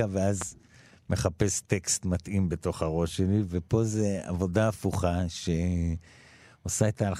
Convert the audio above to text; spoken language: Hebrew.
ואז מחפש טקסט מתאים בתוך הראש שלי, ופה זה עבודה הפוכה שעושה את